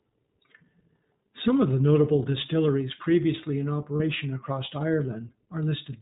Some of the notable distilleries previously in operation across Ireland are listed